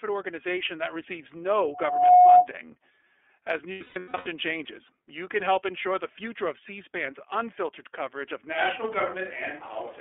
organization that receives no government funding. As news consumption changes, you can help ensure the future of C SPAN's unfiltered coverage of national government and politics.